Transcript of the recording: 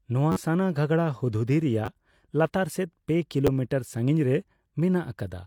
ᱱᱚᱣᱟ ᱥᱟᱱᱟᱜᱷᱟᱜᱟᱲᱟ ᱦᱩᱫᱽᱦᱩᱫᱤ ᱨᱮᱭᱟᱜ ᱞᱟᱛᱟᱨ ᱥᱮᱫ ᱯᱮ ᱠᱤᱞᱳᱢᱤᱴᱟᱨ ᱥᱟᱸᱜᱤᱧᱨᱮ ᱢᱮᱱᱟᱜ ᱟᱠᱟᱫᱟ